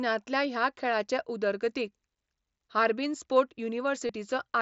चीनांतल्या ह्या खेळाचे उदरगतीक हार्बिन स्पोर्ट युनिवर्सिटीचो